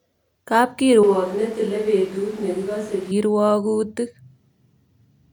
Kapkirwok ne tile petut ne kikose kirwagutik.